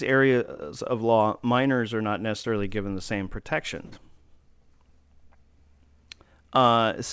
areas of law, minors are not necessarily given the same protections. Uh,